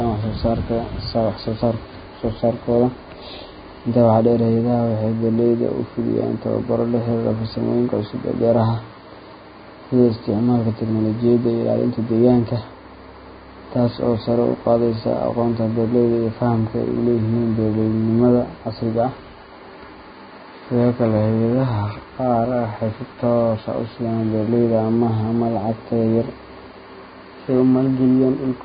wax-soo-saarkooda. Intaa waxaa dheer, hey’adaha waxay beeraleyda u fidiyaan tababaro la xiriira farsamooyinka cusub ee beeraha, sida isticmaalka teknoolojiyadda iyo ilaalinta deegaanka, taas oo sare u qaadaysa aqoonta beeraleyda iyo fahamka ay u leeyihiin beeraleynimada casriga ah. Sidoo kale, hey’adaha qaar waxay si toos ah u siiyaan beeraleyda amaah ama lacagta yar-yar si ay u maal-geliyaan